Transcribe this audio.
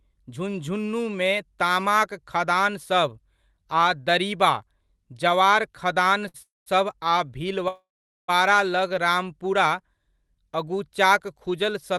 झुन्झुनूमे तामाक खदानसभ, आ दरीबा, जवार खदानसभ आ भीलवाड़ा लग रामपुरा अगुचाक खुजल